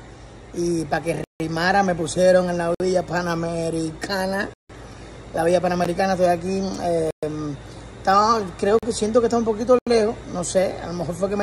y para que rimara me pusieron en la Villa Panamericana. La Villa Panamericana, estoy aquí. Em, estaba, creo que siento que está un poquito lejos, no sé. A lo mejor fue que me